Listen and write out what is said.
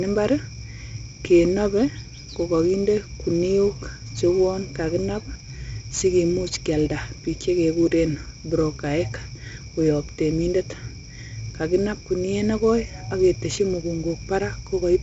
imbaar i,kinobee kokakindee ginuok cheuon kakinab sikimuch kialdaa bik chekekureen brokaek koyoob reminder, kinoobe ak ketesyii mugungook barak